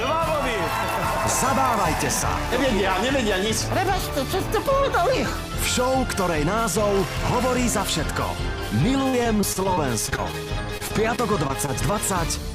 dva vody. Zabávajte sa. Nevedia, nevedia nič. Prebažte, čo ste povedali? V show, ktorej názov hovorí za všetko. Milujem Slovensko. V piatok o 20.20